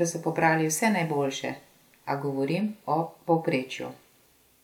ker so pobrali vse najboljše, a govorim o povprečju.